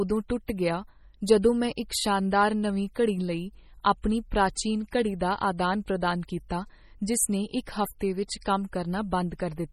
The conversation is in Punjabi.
ਉਦੋਂ ਟੁੱਟ ਗਿਆ ਜਦੋਂ ਮੈਂ ਇੱਕ ਸ਼ਾਨਦਾਰ ਨਵੀਂ ਘੜੀ ਲਈ ਆਪਣੀ ਪ੍ਰਾਚੀਨ ਘੜੀ ਦਾ ਆਦਾਨ ਪ੍ਰਦਾਨ ਕੀਤਾ ਜਿਸ ਨੇ ਇੱਕ ਹਫ਼ਤੇ ਵਿੱਚ ਕੰਮ ਕਰਨਾ ਬੰਦ ਕਰ